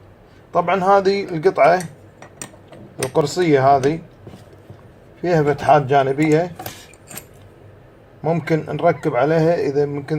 طبعا هذه القطعة القرصية هذه فيها فتحات جانبية ممكن نركب عليها إذا ممكن